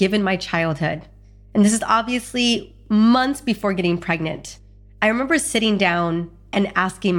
given my childhood. And this is obviously months before getting pregnant. I remember sitting down and asking